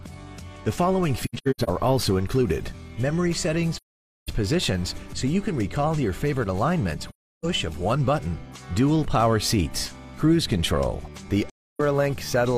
The following features are also included. Memory settings positions so you can recall your favorite alignments push of one button. Dual power seats, cruise control, the AcuraLink satellite